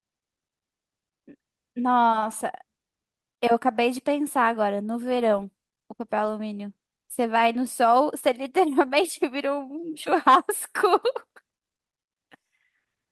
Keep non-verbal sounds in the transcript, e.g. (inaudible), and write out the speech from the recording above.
Nossa, eu acabei de pensar agora, no verão, o papel alumínio. Você vai no sol, você literalmente (laughs) vira um churrasco.